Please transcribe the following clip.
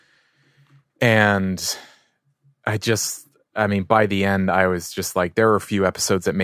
and I just I mean by the end I was just like there were a few episodes that